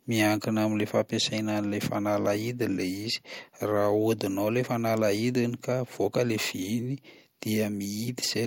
miankina amin'le fampiasaina an'ilay fanalahidiny ilay izy, raha ahodinao lay fanalahidiny ka mivoaka lay vy iny dia mihidy zay